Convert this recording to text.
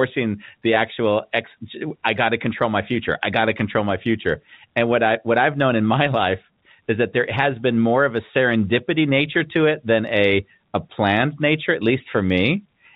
forcing the actual ex, I got to control my future. I got to control my future. And what I, what I've known in my life is that there has been more of a serendipity nature to it than a, a planned nature, at least for me.